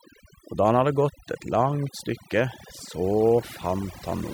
Og da han hadde gått et langt stykke, så fant han